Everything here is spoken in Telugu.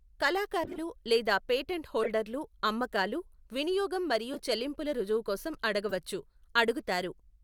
కళాకారులు లేదా పేటెంట్ హోల్డర్లు అమ్మకాలు, వినియోగం మరియు చెల్లింపుల రుజువు కోసం అడగవచ్చు, అడుగుతారు.